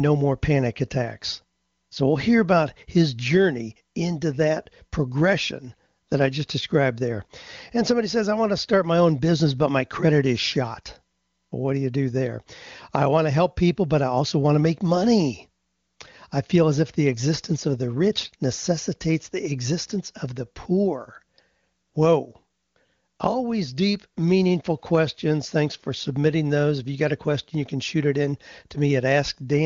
no more panic attacks. So we'll hear about his journey into that progression that I just described there. And somebody says, I want to start my own business, but my credit is shot what do you do there? I want to help people, but I also want to make money. I feel as if the existence of the rich necessitates the existence of the poor. Whoa. Always deep, meaningful questions. Thanks for submitting those. If you got a question, you can shoot it in to me at askdan